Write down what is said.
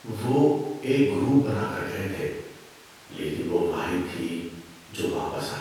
وہ ایک گروپ بنا کر گئے تھے لیکن وہ واحد تھی جو واپس آئی۔